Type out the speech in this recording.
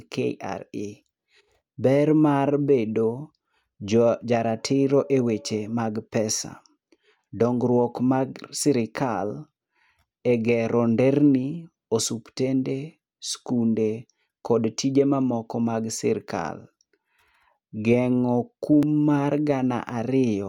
KRA. Ber mar bedo jaratiro eweche mag pesa, dongruok mag sirkal egero nderni, osuptende, sikunde kod tije mamoko mag sirkal. Geng'o kum mar gana ariyo